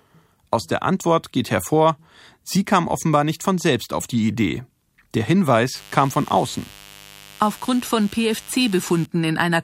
Aus der Antwort geht hervor, sie kam offenbar nicht von selbst auf die Idee. Der Hinweis kam von außen. Aufgrund von PFC-Befunden in einer